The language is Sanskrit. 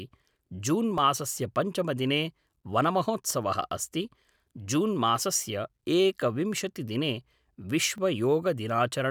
जून् मासस्य पञ्चमदिने वनमहोत्सवः अस्ति जून् मासस्य एकविंशतिदिने विश्वयोगदिनाचरणम्